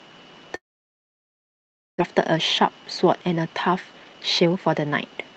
crafted A sharp sword and A tough shield for the knight